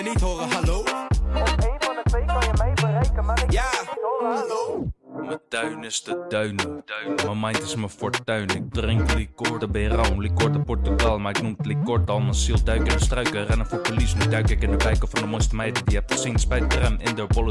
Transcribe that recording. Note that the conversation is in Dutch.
niet horen, hallo? Op één van de twee kan je mij bereiken, maar ik kan je niet horen, hallo? Mijn tuin is de duinen. Mijn mind is mijn fortuin. Ik drink licor de Beram, licor de Portugal. Maar ik noem het licor al. Mijn ziel duiken in de struiken, rennen voor police. Nu duik ik in de wijken van de mooiste meiden die heb hebt gezien. Spijt rem in de wallet,